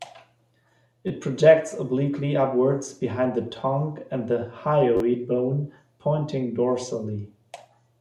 It projects obliquely upwards behind the tongue and the hyoid bone, pointing dorsally.